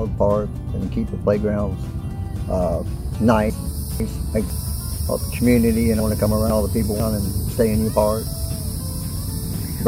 dog park, and keep the playgrounds uh, nice. Makes all the community and all the people want to come around and stay in your park.